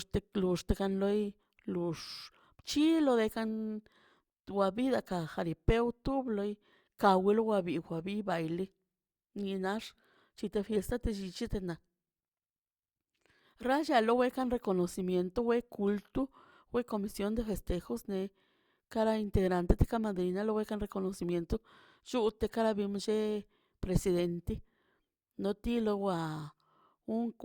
Luxte- lli kan loi lux chilo dekan wa bila ka jaripeu tu bloi ka walwa bi ba bi baili li nax llite fiesta tellichi ranlla lo we kan reconocimiento we kultu wel comision de festejos ne kara integrantə tika man delma lo bei reconocimiento lluute kara bim she presidentə noti lowa un